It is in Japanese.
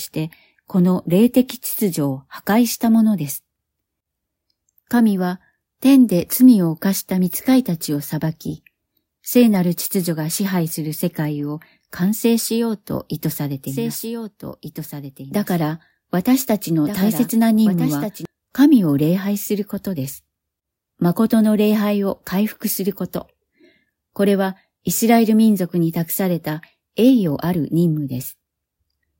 して、この霊的秩序を破壊したものです。神は天で罪を犯した見つかいたちを裁き、聖なる秩序が支配する世界を完成しようと意図されています。だから、私たちの大切な任務は、神を礼拝することです。誠の礼拝を回復すること。これはイスラエル民族に託された栄誉ある任務です。